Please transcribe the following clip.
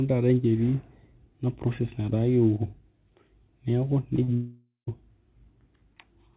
Ake etii ina process nataa keoku neaku nejia